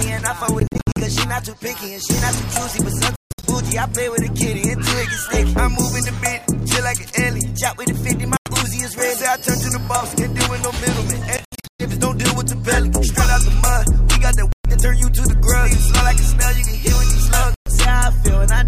and she not too choosy, but sometimes she bougie. I play with a kitty until it gets sticky. I'm moving the bit, chill like an alien. Chop with the 50, my Uzi is ready. Say I turn to the boss, can't deal with no middleman. Anthony Davis, don't deal with the belly. Straight out the mud, we got that that turn you to the ground. You slow like a snail, you can hit with these slugs. say how I feel and I